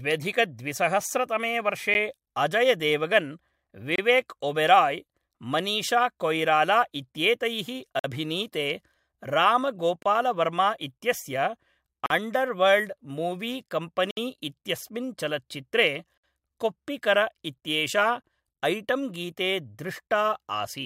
द्व्यधिकद्विसहस्रतमे वर्षे अजय देवगन्, विवेक ओबेराय्, मनीषा कोयिराला इत्येतैः अभिनीते राम गोपाल वर्मा इत्यस्य अण्डर्वर्ल्ड् मूवी कम्पनी इत्यस्मिन् चलच्चित्रे कोप्पिकर इत्येषा ऐटेम्गीते दृष्टा आसीत्।